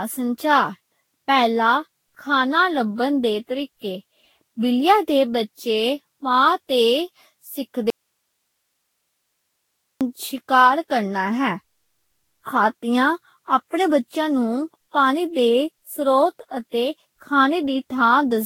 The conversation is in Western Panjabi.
سنچار، پہلا کھانا لبھن دے طریقے، بالکاں نوں ماں تے سکھاؤندے سنچار کرنا ہے۔ ہاتھی اپنے بچیاں نوں پانی دے سروتے اتے کھانے دی تھاں دس